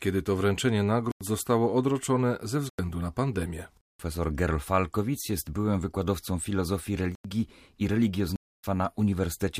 kiedy to wręczenie nagród zostało odroczone ze względu na pandemię. Profesor Gerl Falkowicz jest byłym wykładowcą filozofii religii i religioznawstwa na Uniwersytecie